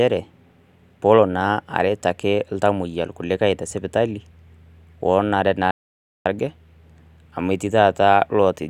nchere pee elo naake aret ltamoyia irkulikae tesipitali, pee etum naa orsarge ,amu etii naa lotutumo